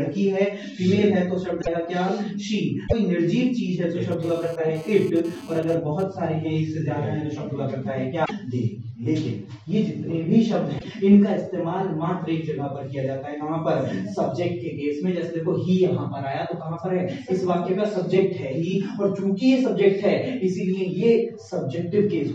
लड़की है फीमेल है तो शब्द आएगा क्या शी कोई निर्जीव चीज है तो शब्द हुआ करता है इट और अगर बहुत सारे हैं इससे ज्यादा है तो शब्द हुआ करता है क्या दे लेकिन ये जितने भी शब्द इनका इस्तेमाल मात्र एक जगह पर किया जाता है कहां पर सब्जेक्ट के केस में जैसे देखो ही यहां पर आया तो कहां पर है इस वाक्य का सब्जेक्ट है ही और चूंकि ये सब्जेक्ट है इसीलिए ये सब्जेक्टिव केस